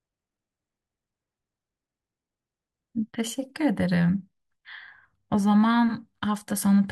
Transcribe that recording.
Teşekkür ederim. O zaman hafta sonu